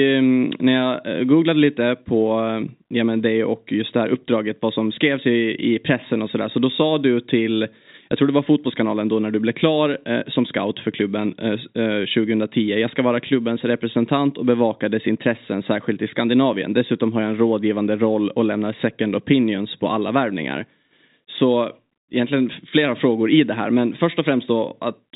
eh, när jag eh, googlade lite på eh, ja, men dig och just det här uppdraget, vad som skrevs i, i pressen och sådär. Så då sa du till, jag tror det var Fotbollskanalen då när du blev klar eh, som scout för klubben eh, 2010. Eh, jag ska vara klubbens representant och bevaka dess intressen särskilt i Skandinavien. Dessutom har jag en rådgivande roll och lämnar second opinions på alla värvningar. Så egentligen flera frågor i det här men först och främst då att